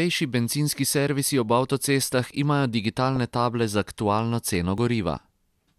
novejši bencinski servisi ob avtocestah imajo digitalne table z aktualno ceno goriva.